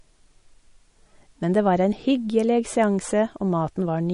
Men det var ein hyggjeleg seanse, og maten var